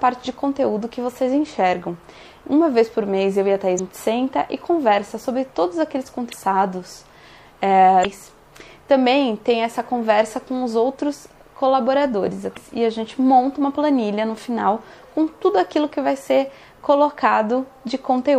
parte de conteúdo que vocês enxergam. Uma vez por mês eu e a Thaís gente senta e conversa sobre todos aqueles conteúdos lançados é, mês. Também tem essa conversa com os outros colaboradores. A e a gente monta uma planilha no final com tudo aquilo que vai ser colocado de conteúdo.